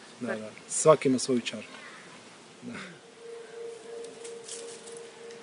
da, Svaki ima svoju čar. Da.